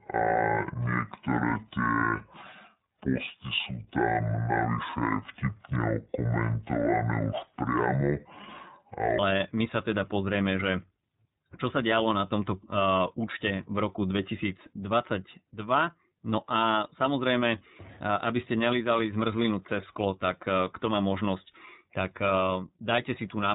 a niektoré tie posty sú tam navyše aj vtipne okomentované už priamo, ale my sa teda pozrieme, že čo sa dialo na tomto e, účte v roku 2022 No a samozrejme, aby ste nelizali zmrzlinu cez sklo, tak kto má možnosť, tak dajte si tú